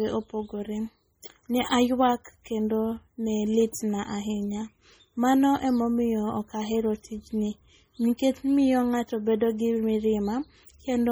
opogore. Ne aywak kendo ne litna ahinya mano emomiyo ok ahero tijni nikech miyo ng'ato bedo gi mirima kendo